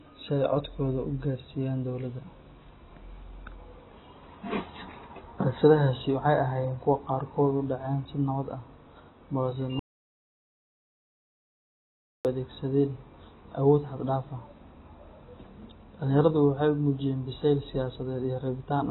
si ay codkooda u gaarsiiyaan dawladda. Rabshadahaasi waxay ahaayeen kuwo qaarkood u dhaceen si nabad ah, balse adeegsadeen awood xad dhaaf ah. Dhalinyaradu waxay muujiyeen biseyl siyaasadeed iyo rabitaan